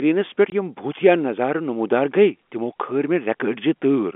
Screens پٖیٹھ یِم بھوُتیا نظارٕ نموُدار گیہ تِمو كھٲر مے٘ ریكہٕ اڈجہِ تٲر ۔